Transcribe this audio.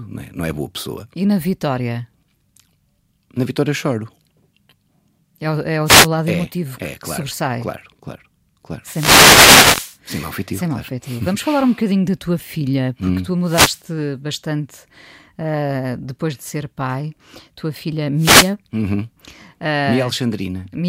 não é, não é boa pessoa. E na vitória? Na vitória choro. É, é o teu lado é, emotivo é, que claro, sobressai. Claro, claro, claro. Sem mau feitio. Sem mal Sem mal Vamos falar um bocadinho da tua filha, porque hum. tu mudaste bastante uh, depois de ser pai. Tua filha Mia. Uhum. Ah, Mia Alexandrina. Mia